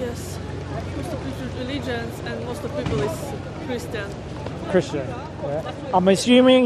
religions and most of people is Christian. Christian. Yeah. I'm assuming